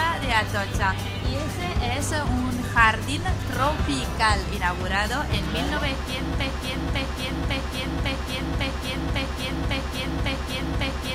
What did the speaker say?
un jardín tropical inaugurado en 1992.